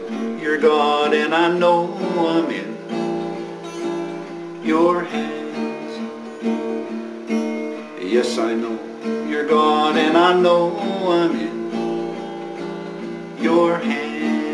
you're God and I know I'm in your hands. Yes, I know. You're gone and I know I'm in your hand.